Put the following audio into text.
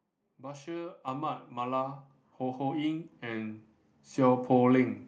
Bashir Ahmad Mallal Ho Ho Ying and Seow Poh Leng